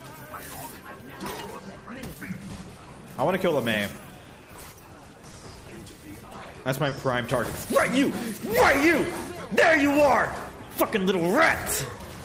I want to kill LeMay. That's my prime target. Right you! Right you! There you are! Fucking little rat!